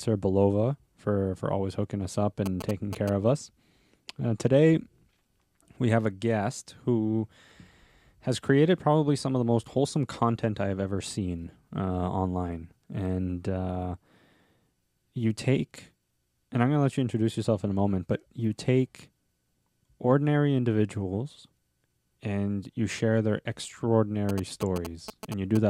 Bulova for for always hooking us up and taking care of us. Uh, today, we have a guest who has created probably some of the most wholesome content I have ever seen uh, online. And uh, you take, and I'm going to let you introduce yourself in a moment, but you take ordinary individuals and you share their extraordinary stories. And you do that